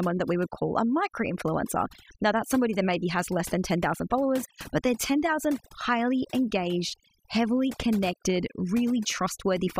someone that we would call a micro influencer. Now, that's somebody that maybe has less than 10,000 followers, but they're 10,000 highly engaged, heavily connected, really trustworthy